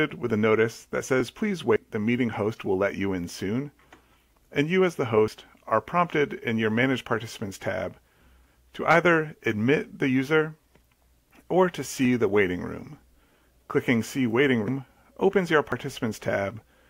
with a notice that says, please wait, the meeting host will let you in soon. And you as the host are prompted in your Manage Participants tab to either admit the user or to see the waiting room. Clicking See Waiting Room opens your Participants tab